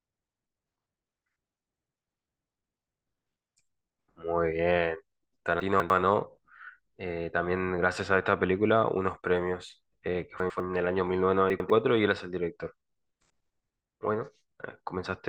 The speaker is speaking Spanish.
Muy bien. Tarantino ganó Eh, también gracias a esta película, unos premios eh, que fue en el año 1994 y cuatro y él es el director. Bueno, eh, comenzaste